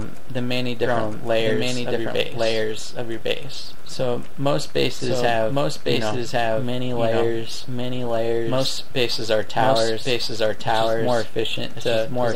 from the many different layers of your base. So most bases have, you know, many layers. Most bases are towers. It's just more